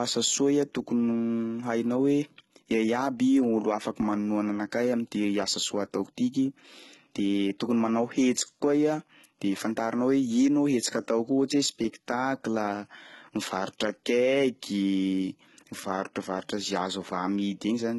asa soa iha tokony ho hainao hoe ia iaby olo afaky manohana anakay am'ty asa soa ataoko tiky de tokony manao hetsiky koa iha de fantarinao hoe ino hetsika ataoko ohatsy hoe spectacle a, mivarotra cake i, mivarotravarotra zay azo ava- amidy egny zany